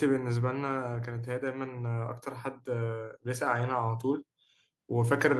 بالنسبه لنا كانت هي دايما آه، اكتر حد آه، بيسأل علينا على طول وفاكر